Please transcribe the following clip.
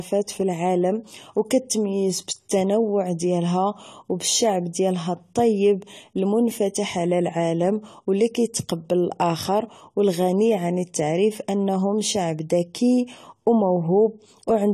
فالعالم و كتميز بالتنوع ديالها و بالشعب ديالها الطيب المنفتح على العالم و اللي كيتقبل الاخر و الغني عن التعريف انهم شعب دكي و موهوب و